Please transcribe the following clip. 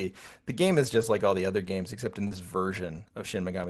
the game is just like all the other games, except in this version of Shin Megami